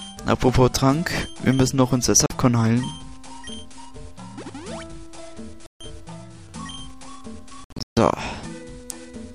Apropos Trank, wir müssen noch unser Safcon heilen. So.